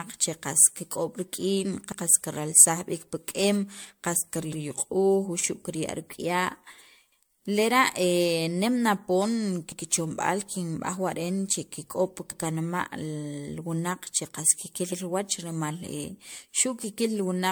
che qas kik'ob' rik'in kiralsaj pi k'eem qas kiryuq'uj wuxu' kirya' rik'uya' lera' nem na poon kichomb'aal kinb'aj wa re'en kek'ob' pi kanma' li wunaq che qas kikil riwach rimal xu' kikil riwach li wunaq